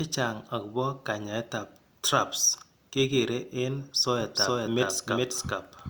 chechaang' agobo kanyaayetab TRAPS kekere en soetab Medscape